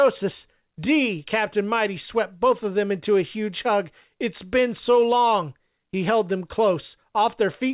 Joseph D, Captain Mighty swept both of them into a huge hug. It's been so long. He held them close, off their feet